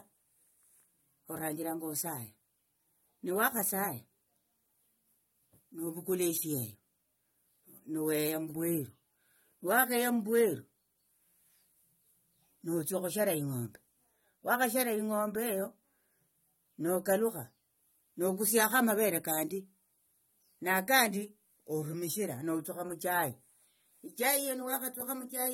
oranjiranga osaya nuwakhasaya novukula eshieyo noweya mbueru wakheya mbueru notsia okhushera ing'ombe wakhashera ing'ombe eyo nokalukha nokusiakho amavere kandi nakandi orumishira notsukha muchai ichai ii nuwakhatsukha muchai